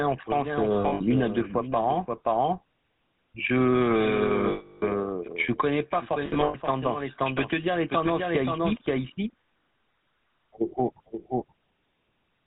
Je reviens en France euh, une à deux fois par an. Je euh, je connais pas forcément les tendances. Je peux te dire les tendances qu'il y a ici. Oh, oh,